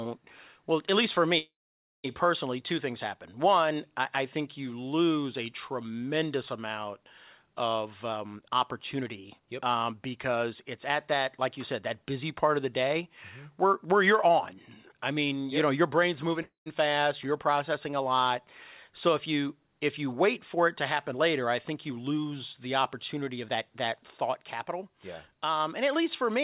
well, at least for me personally, two things happen. One, I, I think you lose a tremendous amount of um, opportunity Yep. Um, because it's at that, like you said, that busy part of the day mm-hmm. where where you're on. I mean, yep. you know, your brain's moving fast, you're processing a lot. So if you if you wait for it to happen later, I think you lose the opportunity of that that thought capital. Yeah. Um, and at least for me,